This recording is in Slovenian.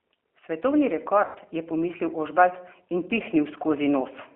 Svetovni rekord, je pomislil Ožbalt in pihnil skozi nos.